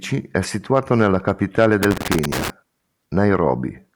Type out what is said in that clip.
è situato nella capitale del Kenya, Nairobi.